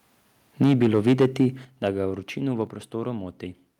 Ni bilo videti, da ga vročina v prostoru moti.